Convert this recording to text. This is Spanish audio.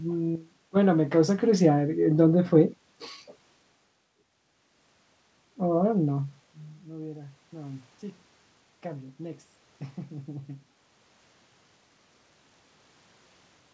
Bueno, me causa curiosidad, ¿en ¿dónde fue? Oh, no, no hubiera, no, sí, cambio, next.